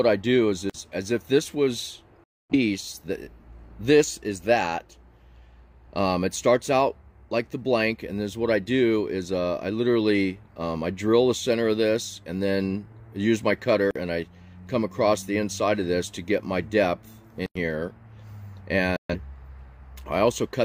I do is, is as if this was piece that this is that. Um, it starts out like the blank, and this what I do is uh, I literally, um, I drill the center of this, and then use my cutter, and I come across the inside of this to get my depth in here. And I also cut